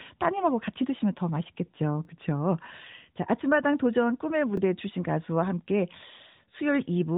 따님하고 같이 드시면 더 맛있겠죠. 그쵸? 자, 아침마당 도전 꿈의 무대 출신 가수와 함께 수요일 2부,